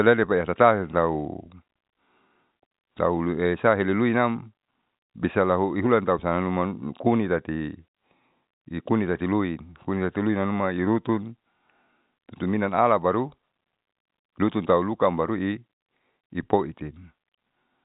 Sialele baihasaintau tau uliesa heliluinam bisa lahu ihulan tausanuma kunitati ikuni tatiluin ikuni tatiluin namnuma ilutun lunina alabaru lutun tau lukam baru i ipoiten